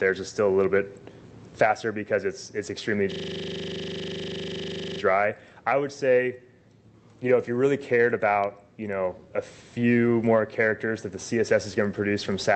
theirs is still a little bit faster because it's it's extremely dry. I would say, you know, if you really cared about you know a few more characters that the CSS is going to produce from